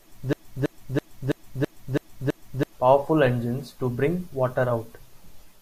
This powerful engines to bring water out.